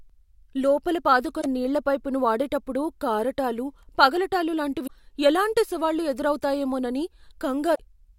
లోపల పాదుకొన్న నీళ్ళ పైపును వాడేటప్పుడు కారటాలు, పగలటాలు లాంటివి ఎలాంటి సవాళ్లు ఎదురావుతాయోమోనని కంగారుగా